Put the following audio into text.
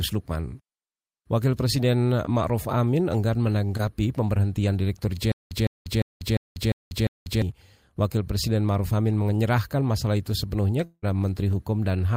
Agus Lukman. Wakil Presiden Ma'ruf Amin enggan menanggapi pemberhentian Direktur Jenderal Wakil Presiden Ma'ruf Amin menyerahkan masalah itu sepenuhnya kepada Menteri Hukum dan